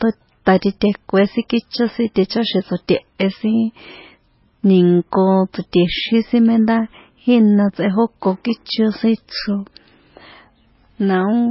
tó tá titekué kícho sin ticháxi̱n tsoṭehe sin ni̱nko tsoṭexín sin mé ndá jína tsiteko kícho sin ichro la ó